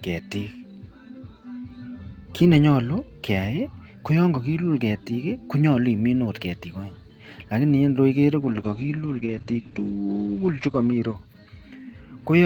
ketik kiit nenyolu keyai ko yoon ko kilul ketik konyolu min oot ketik oeng lakini en ireyu ikere ilee ko kilul ketik tukul chekomii ireyu koyoe